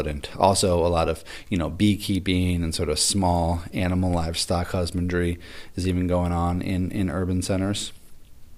wouldn't. Also, a lot of you know beekeeping and sort of small animal livestock husbandry is even going on in in urban centers.